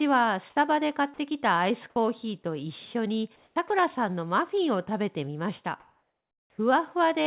はスタバで買ってきたアイスコーヒーと一緒にさくらさんのマフィンを食べてみました。ふわふわで